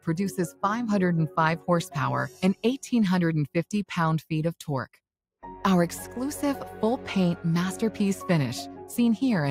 produces 505 horsepower and 1,850 pound-feet of torque. Our exclusive full-paint masterpiece finish, seen here